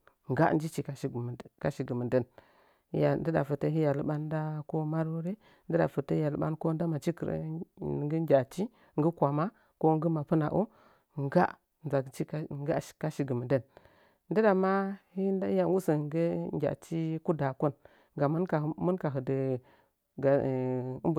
ngga njichi ka shigi mɨnd ka shigɨ mɨndən hiya ndɨda fətə hiya lɨɓan nda ko marore ndiɗa fətə hiya leɓan ko da machi kɨtrə nggi nggy la chi nggi kwama ko nggɨ mapɨ na’a ngga ndzagɨchi ka ngga ka shigɨ mɨndən ndɨda maa hii ndaa hiya usə hɨnggə nggyachi kudakon nggam hɨmɨn ka – hɨmɨn ka hidz ga im